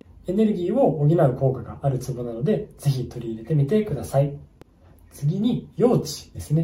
エネルギーを補う効果があるツボなので、ぜひ取り入れてみてください。次に、用地ですね。